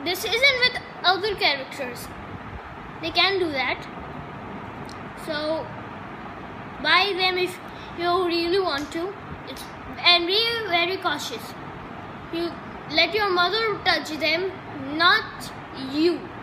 This isn't with other characters. They can do that. So buy them if you really want to it's and be very cautious you let your mother touch them not you